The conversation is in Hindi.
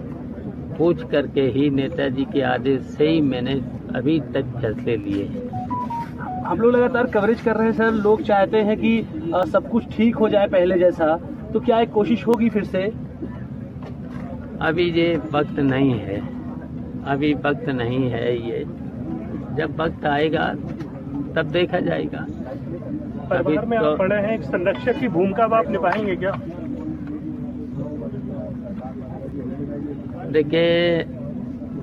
पूछ करके ही नेताजी के आदेश से ही मैंने अभी तक फैसले लिए हम लोग लगातार कवरेज कर रहे हैं सर लोग चाहते हैं कि आ, सब कुछ ठीक हो जाए पहले जैसा तो क्या एक कोशिश होगी फिर से अभी ये वक्त नहीं है अभी वक्त नहीं है ये जब वक्त आएगा तब देखा जाएगा अभी में तो, आप पढ़े हैं एक संरक्षक की भूमिका आप निभाएंगे क्या देखिए